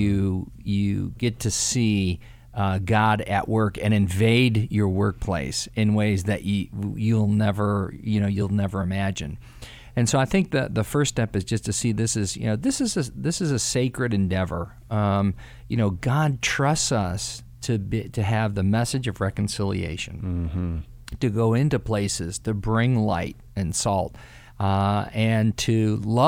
you you get to see uh, God at work and invade your workplace in ways that you, you'll never you know you'll never imagine. And so I think that the first step is just to see this is you know this is a, this is a sacred endeavor. Um, you know God trusts us to be, to have the message of reconciliation, mm-hmm. to go into places to bring light and salt. Uh, and to love